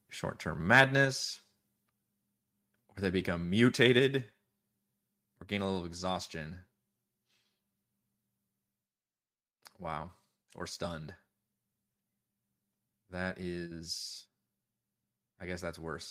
short term madness, or they become mutated, or gain a little exhaustion. Wow. Or stunned. That is. I guess that's worse.